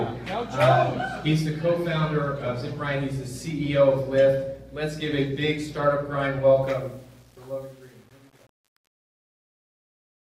you. Uh, he's the co-founder of Ryan. He's the CEO of Lyft. Let's give a big startup grind welcome for Logan Green. Here we go.